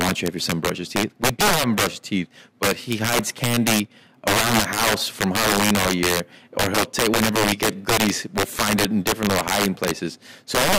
don't you have your son brush his teeth? We do have him brush his teeth, but he hides candy around the house from Halloween all year, or he'll take whenever we get goodies, we'll find it in different little hiding places. So I know